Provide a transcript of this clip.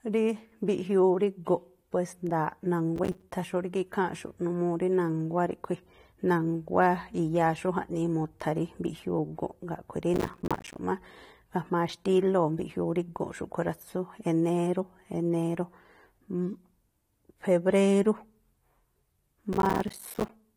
Rí mbiꞌjiuu rí gu̱nꞌ, pues, nda̱a̱ꞌ, na̱nguá i̱tha̱ xóóꞌ rígíꞌ ikháa̱nꞌxu̱ꞌ numuu rí na̱nguá ríꞌkhui̱, na̱nguá i̱ya̱a xú jaꞌnii mu̱tha̱ rí mbiꞌjiuu gu̱nꞌ, jngáa̱ a̱ꞌkhui̱ rí najmaꞌxu̱ꞌ má ga̱jma̱a xtílóo̱ mbiꞌjiuu rí gu̱nꞌ xúꞌkhui̱ rá. Tsú enérú, enérú, febrérú, mársú,